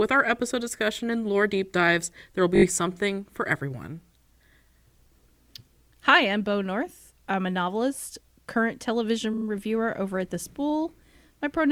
with our episode discussion and lore deep dives, there will be something for everyone. Hi, I'm Bo North. I'm a novelist, current television reviewer over at The Spool. My pronouns